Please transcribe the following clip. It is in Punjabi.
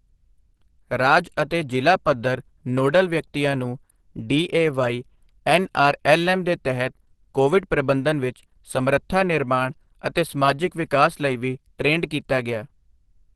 ਰਾਜ ਅਤੇ ਜ਼ਿਲ੍ਹਾ ਪੱਧਰ ਨੋਡਲ ਵਿਅਕਤੀਆਂ ਨੂੰ ਡੀਏਵਾਈ ਐੱਨਆਰਐੱਲਐੱਮ ਦੇ ਤਹਿਤ ਕੋਵਿਡ ਪ੍ਰਬੰਧਨ ਵਿੱਚ ਸਮਰੱਥਾ ਨਿਰਮਾਣ ਅਤੇ ਸਮਾਜਿਕ ਵਿਕਾਸ ਲਈ ਵੀ ਟ੍ਰੇਂਡ ਕੀਤਾ ਗਿਆ।